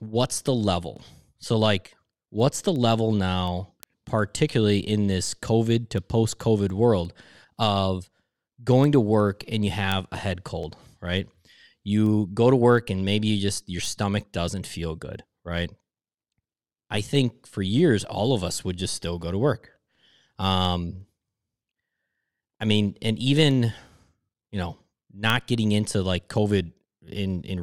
what's the level? So, like, what's the level now, particularly in this COVID to post COVID world of going to work and you have a head cold, right? You go to work and maybe you just, your stomach doesn't feel good, right? I think for years, all of us would just still go to work. Um, I mean, and even, you know, not getting into like COVID in in